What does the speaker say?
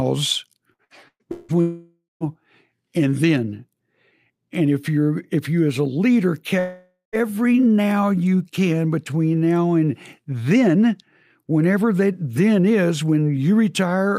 nows between and then. And if you're if you as a leader capture every now you can between now and then, whenever that then is, when you retire